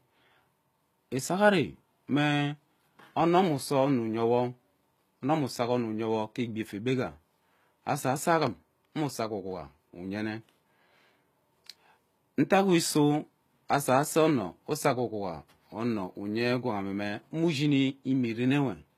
isak ari mme ono me saa ono uyewo ono me sak ono uyewo gee efigwega asaso aghum sak ugwuga uyene ntak we isu asaso ono usak ugwuga uye ono mme mme uyini imerenwe.